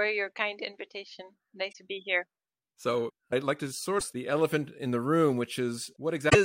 your kind invitation. Nice to be here. So, I'd like to sort the elephant in the room, which is what exactly is